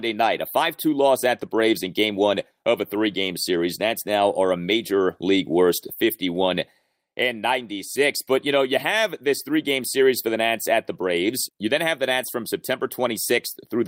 night. A 5 2 loss at the Braves in game one of a three game series. Nats now are a major league worst 51 and 96. But, you know, you have this three game series for the Nats at the Braves. You then have the Nats from September 26th through